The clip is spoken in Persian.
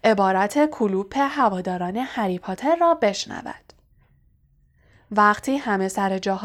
عبارت کلوپ هواداران هری پاتر را بشنود وقتی همه سر